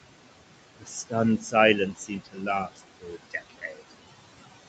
The stunned silence seemed to last for a decade.